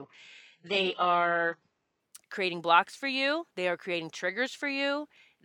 They are creating blocks for you, they are creating triggers for you,